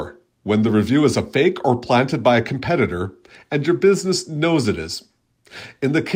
when the review is a fake or planted by a competitor and your business knows it is. In the